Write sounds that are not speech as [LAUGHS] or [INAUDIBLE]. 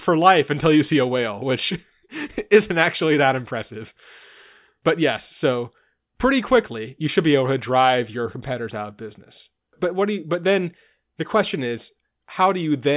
for life until you see a whale, which [LAUGHS] isn't actually that impressive. But yes, so pretty quickly you should be able to drive your competitors out of business. But what do you but then the question is how do you then